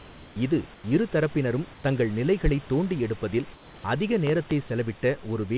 இது இரு தரப்பினரும் தங்கள் நிலைகளை தோண்டி எடுப்பதில் அதிக நேரத்தை செலவிட்ட ஒரு